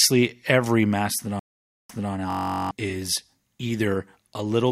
honestly, every Mastodon is either a little